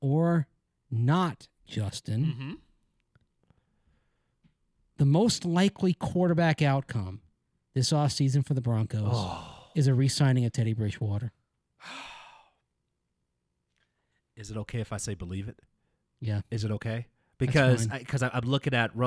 or not, Justin, mm-hmm. the most likely quarterback outcome this offseason for the Broncos oh. is a re signing of Teddy Bridgewater. Is it okay if I say believe it? Yeah. Is it okay? Because because I'm looking at